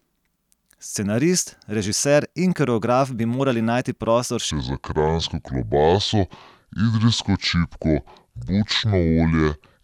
Scenarist, režiser in koreograf bi morali najti prostor še za kranjsko klobaso, idrijsko čipko, bučno olje